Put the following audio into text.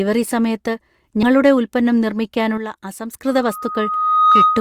delivery സമയത്ത് ഞങ്ങളുടെ ഉൽപ്പന്നം നിർമ്മിക്കാനുള്ള അസംസ്കൃത വസ്തുക്കൾ കിട്ടുമോ